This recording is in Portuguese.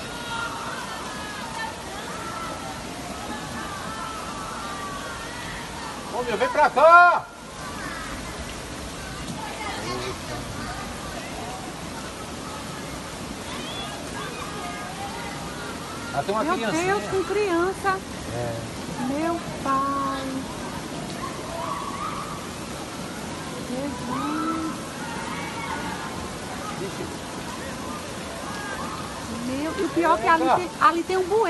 Ô meu, vem pra cá! Ah, tem uma meu criancinha. Deus, com criança. É. Meu pai. Jesus. Vixe. Meu, e o pior é que ali tem, ali tem um